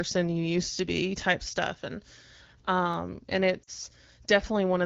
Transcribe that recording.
person you used to be, type stuff. And, um, and it's definitely one of